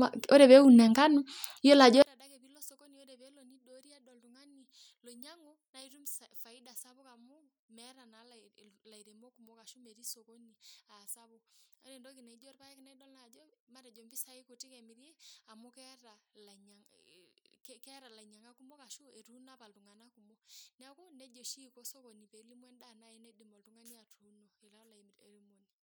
ore peeun nkano iyiolo ajo ore adaake piilo e sokoni ore piilo nidoorie oltungani loinyangu naa itum faida sapuk amu meeta naailairemok kumook ashu metii sokoni aa sapuk ore entoki naijo ilpaek na idol naaiji ajo matejo impisai kutik emiri amu ketaa ilainyak kumok ashuu etuno apa iltunganak kumok , neeku nejia oshii eiko e sokoni pee elimu endaa naaji naidim oltungani atuuno ira olairemoni.